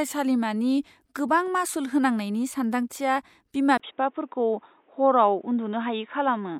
फरायसालिमानि गोबां मासुल होनांनायनि सानदांथिया बिमा बिफाफोरखौ हरआव उन्दुनो हायै खालामो।